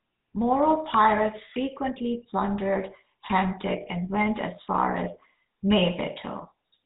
Moro pirates frequently plundered Hamtic and went as far as Maybato.